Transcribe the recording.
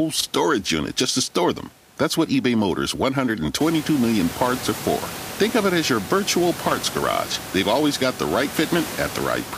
storage unit just to store them. That's what eBay Motors' 122 million parts are for. Think of it as your virtual parts garage. They've always got the right fitment at the right